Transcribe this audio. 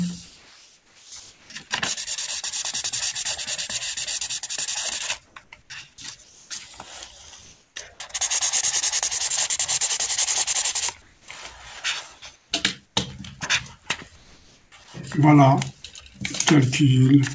voilà tel qu'il